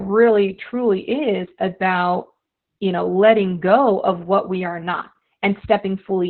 really truly is about you know letting go of what we are not and stepping fully